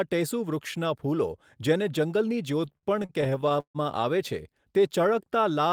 ટેસુ વૃક્ષનાં ફૂલો, જેને જંગલની જ્યોત પણ કહેવામાં આવે છે, તે ચળકતા